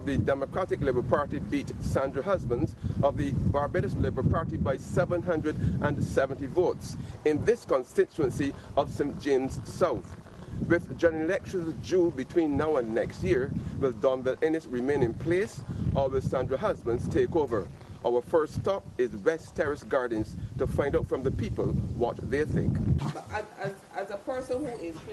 the Democratic Labour Party beat Sandra Husbands of the Barbados Labour Party by 770 votes in this constituency of St James South. With general elections due between now and next year, will Donville Innes remain in place or will Sandra Husbands take over? Our first stop is West Terrace Gardens to find out from the people what they think. But person who is